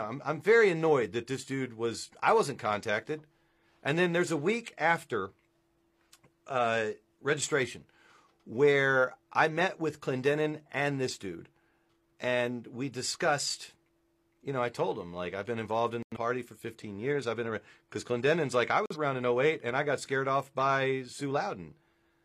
I'm, I'm very annoyed that this dude was, I wasn't contacted. And then there's a week after uh, registration where I met with Clendenin and this dude, and we discussed you know, I told him like I've been involved in party for 15 years. I've been around because Clendenin's like I was around in 08 and I got scared off by Sue Lowden,